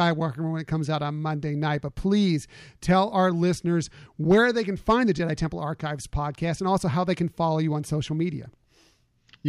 Skywalker when it comes comes out on Monday night. But please tell our listeners where they can find the Jedi Temple Archives podcast and also how they can follow you on social media.